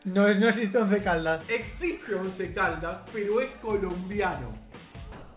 No, es, no existe Once Caldas. Existe Once Caldas, pero es colombiano.